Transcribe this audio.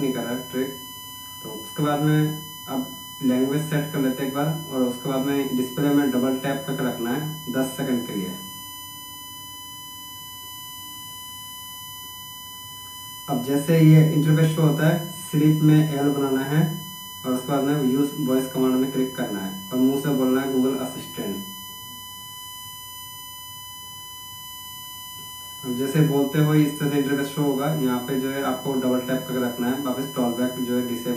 नहीं कर रहा है ट्रिक तो उसके बाद में अब लैंग्वेज सेट कर लेते हैं एक बार और उसके बाद में डिस्प्ले में डबल टैप करके रखना है दस सेकंड के लिए अब जैसे ये इंटरफेस शो होता है स्लिप में एल बनाना है और उसके बाद में यूज वॉइस कमांड में क्लिक करना है और मुंह से बोलना है गूगल असिस्टेंट अब जैसे बोलते हो इस तरह से इंटरफेस शो होगा यहाँ पे जो है आपको डबल टैप करके रखना है वापस टॉल बैक जो है डिसेबल